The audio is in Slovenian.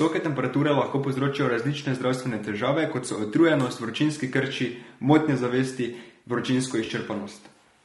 Visoke temperature lahko povzročijo različne zdravstvene težave, kot so utrujenost, vročinski krči, motnje zavesti, vročinsko izčrpanost.